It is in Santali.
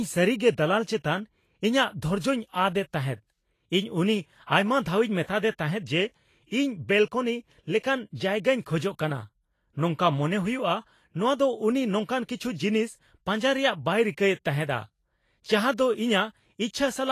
ᱥᱟᱹᱨᱤᱜᱮ ᱫᱟᱞᱟᱞ ᱪᱮᱛᱟᱱ ᱤᱧᱟᱹᱜ ᱫᱷᱚᱨᱡᱳᱧ ᱟᱫ ᱮᱫ ᱛᱟᱦᱮᱫ ᱾ ᱤᱧ ᱩᱱᱤ ᱟᱭᱢᱟ ᱫᱷᱟᱣᱤᱧ ᱢᱮᱛᱟᱫᱮ ᱛᱟᱦᱮᱫ ᱡᱮ ᱤᱧ ᱵᱮᱞᱠᱚᱱᱤ ᱞᱮᱠᱟᱱ ᱡᱟᱭᱜᱟᱧ ᱠᱷᱚᱡᱚᱜ ᱠᱟᱱᱟ ᱾ ᱱᱚᱝᱠᱟ ᱢᱚᱱᱮ ᱦᱩᱭᱩᱜᱼᱟ ᱱᱚᱶᱟ ᱫᱚ ᱩᱱᱤ ᱱᱚᱝᱠᱟᱱ ᱠᱤᱪᱷᱩ ᱡᱤᱱᱤᱥ ᱯᱟᱸᱡᱟ ᱨᱮᱭᱟᱜ ᱵᱟᱭ ᱨᱤᱠᱟᱹᱭᱮᱫ ᱛᱟᱦᱮᱸᱜᱼᱟ ᱡᱟᱦᱟᱫᱚ ᱤᱧᱟᱹᱜ ᱤᱪᱪᱷᱟ ᱥᱟᱞᱟᱜ